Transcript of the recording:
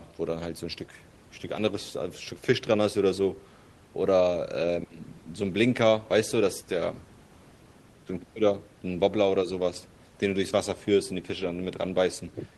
wo dann halt so ein Stück, Stück anderes, ein Stück Fisch dran ist oder so. Oder ähm, so ein Blinker, weißt du, dass der, so ein Köder, so ein Wobbler oder sowas, den du durchs Wasser führst und die Fische dann mit ranbeißen.